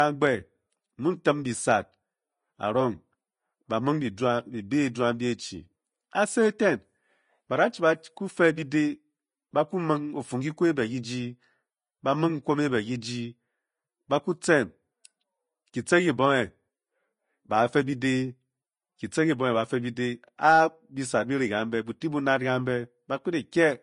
Kamgbe mu them bisad a-roung ba muog bibeh edu a-am bi tce. Ase e-ten ba datce baku fe bide baku muong o-fergiku e-be ki ji, ba muong nkwom e-be ki ji, baku tcen ki tce kibonghe ba fe bidee, a-bisad bi re kambe buteh ba nad kambe ba kped e-kye